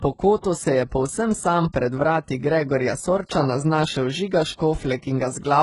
Po kotu se je povsem sam pred vrati Gregorja Sorčana znašel Žiga Škoflek in ga z glavo